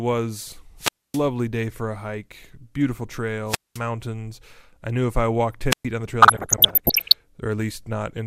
was lovely day for a hike, beautiful trail, mountains. I knew if I walked 10 feet on the trail, I'd never come back, or at least not in